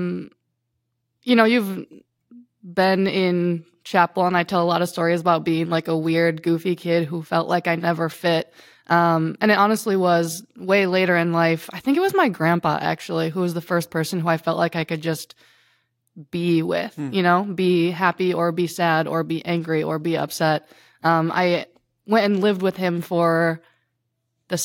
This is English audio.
you know, you've been in chapel, and I tell a lot of stories about being like a weird, goofy kid who felt like I never fit. Um, and it honestly was way later in life. I think it was my grandpa actually who was the first person who I felt like I could just be with, mm. you know, be happy or be sad or be angry or be upset. Um, I went and lived with him for the